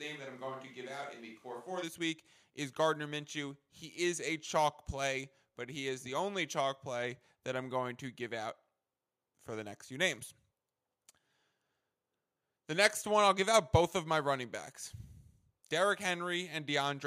name that I'm going to give out in the core four this week is Gardner Minshew. He is a chalk play, but he is the only chalk play that I'm going to give out for the next few names. The next one, I'll give out both of my running backs Derrick Henry and D'Andre